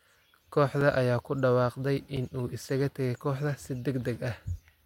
Kooxda ayaa ku dhawaaqday in uu isaga tagay kooxda si degdeg ah.